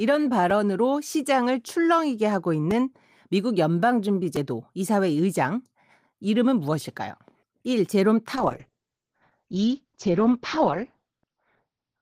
이런 발언으로 시장을 출렁이게 하고 있는 미국 연방준비제도 이사회 의장 이름은 무엇일까요? 1. 제롬 타월 2. 제롬 파월